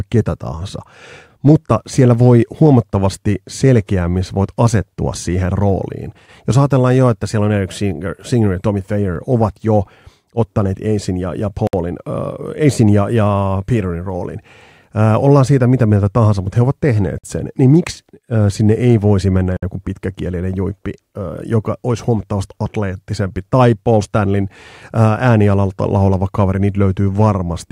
ketä tahansa, mutta siellä voi huomattavasti selkeämmin voit asettua siihen rooliin. Jos ajatellaan jo, että siellä on Eric Singer, Singer ja Tommy Thayer ovat jo ottaneet Aisin ja, ja Paulin, äh, Aisin ja, ja Peterin roolin, ollaan siitä mitä mieltä tahansa, mutta he ovat tehneet sen. Niin miksi sinne ei voisi mennä joku pitkäkielinen juippi, joka olisi huomattavasti atleettisempi? Tai Paul Stanlin äänialalta laulava kaveri, niitä löytyy varmasti